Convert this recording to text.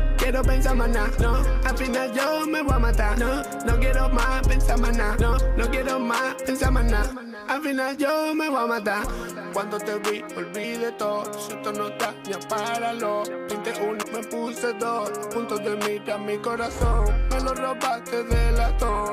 quiero pensar más nada. No, al final yo me voy a matar. No, no quiero más pensar más nada. No, no quiero más pensar más nada. Al final yo me voy a matar. Cuando te vi, olvidé todo. Si esto no está, ya páralo. Pinte una, me puse dos. Puntos de a mi corazón. Me lo robaste la latón.